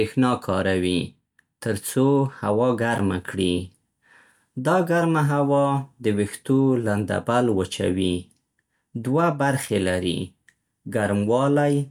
برېښنا کاروي؛ ترڅو هوا ګرمه کړي. دا ګرمه هوا د ویښتو لندبل وچوي. دوه برخې لري: ګرموالی